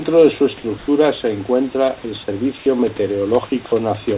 Dentro de su estructura se encuentra el Servicio Meteorológico Nacional.